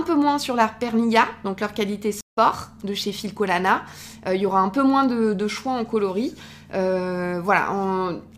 peu moins sur la permilla, donc leur qualité sport de chez fil colana. Il y aura un peu moins de choix en coloris. Euh, voilà, en,